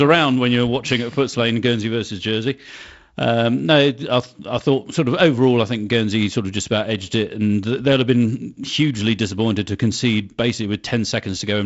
around when you're watching at Foots Lane, Guernsey versus Jersey. Um, no, I, th- I, thought sort of overall, I think Guernsey sort of just about edged it, and they'll have been hugely disappointed to concede basically with 10 seconds to go in